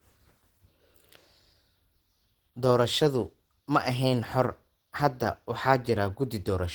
Doorashadu ma ahayn xor. Hadda waxa jira guddi doorasho.